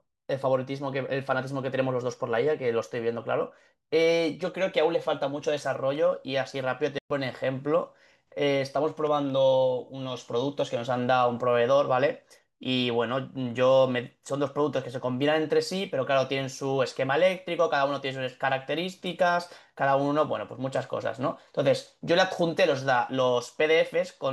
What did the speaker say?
el favoritismo que, el fanatismo que tenemos los dos por la IA, que lo estoy viendo claro, eh, yo creo que aún le falta mucho desarrollo y así rápido te poner ejemplo. Eh, estamos probando unos productos que nos han dado un proveedor, ¿vale? Y bueno, yo me- son dos productos que se combinan entre sí, pero claro, tienen su esquema eléctrico, cada uno tiene sus características cada uno, bueno, pues muchas cosas, ¿no? Entonces, yo le adjunté los, da- los PDFs